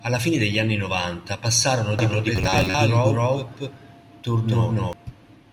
Alla fine degli anni novanta passarono di proprietà al Groupe Tournon.